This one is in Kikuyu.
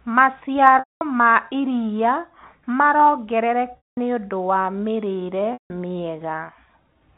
Maciaro ma iria marongerereka nĩũndũ wa mĩrĩre mĩega.